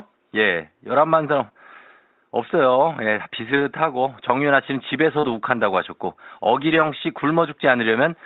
예, 11만 사람, 없어요. 예, 비슷하고 정윤아 씨는 집에서도 욱한다고 하셨고 어기령 씨 굶어 죽지 않으려면